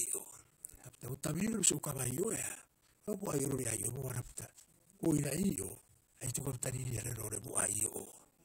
ii'oo. Ha bo tabirirori bisio uka bai'oeaa aru bo ai'orori ai'obohara, hapita oira ii'oo, a itokopapita riiriihareeroo oo'ore bo ai'o'oo.